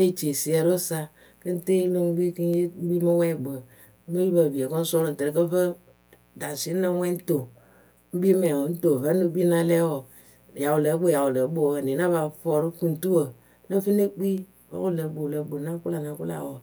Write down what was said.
neh cee siɛrɩwǝ sa kɨ ŋ́ tɨɨ yɩlɩwʊ ŋ́ kpii kɨ ŋ́ yee ŋ́ kpii mɨ wɨpwɛɛkpǝ kɨ mo oyupǝ pɨ pie kɨ ŋ́ sʊʊrʊ ŋ́ tɨnɨ kɨ ŋ́ fɨ ɖasiɛŋrǝ ŋ́ wɛɛ ŋ́ toŋ.,Ŋ́ kpii mɛɛŋwǝ ŋ́ toŋ vǝ́ ne kpii na lɛ wɔɔ wɨ ya wɨ lǝ́ǝ kpɨ wɨ ya wɨ lǝ́ǝ kpɨ e nɨ we ŋ́ na pa fɔrʊ fuŋtuwǝ,ŋ́ nǝ fɨ ne kpii vǝ́ wɨ lǝ kpɨ wɨ lǝ kpɨ na kʊla na kʊla wɔɔ